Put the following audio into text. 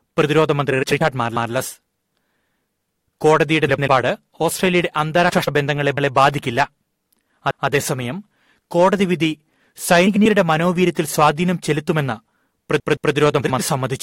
പ്രതിരോധ മന്ത്രി റിച്ചാർഡ് മാർലസ് കോടതിയുടെ നിലപാട് ഓസ്ട്രേലിയയുടെ അന്താരാഷ്ട്ര ബന്ധങ്ങളെ ബാധിക്കില്ല അതേസമയം കോടതി വിധി സൈനികരുടെ മനോവീര്യത്തിൽ സ്വാധീനം ചെലുത്തുമെന്ന് പ്രതിരോധ മന്ത്രി സമ്മതിച്ചു